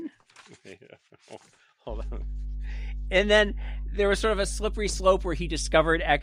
Hold on. And then there was sort of a slippery slope where he discovered